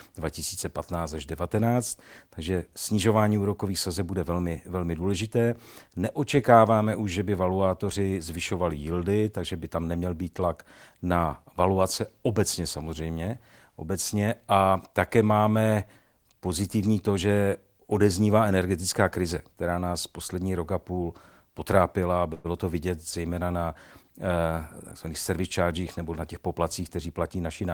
2015 až 2019, takže snižování úrokových sazeb bude velmi, velmi důležité. Neočekáváme už, že by valuátoři zvyšovali yieldy, takže by tam neměl být tlak na valuace obecně samozřejmě, obecně. A také máme pozitivní to, že odeznívá energetická krize, která nás poslední rok a půl potrápila. Bylo to vidět zejména na eh, takzvaných service chargech nebo na těch poplacích, kteří platí naši